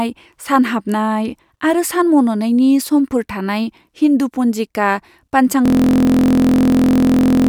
सान हाबनाय आरो सान मन'नायनि समफोर थानाय हिन्दु पन्जिखा पानचांगमनि सोमोनांदों।